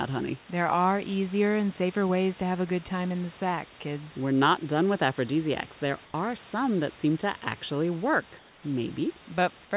Mad Honey. There are easier and safer ways to have a good time in the sack, kids. We're not done with aphrodisiacs. There are some that seem to actually work. Maybe. But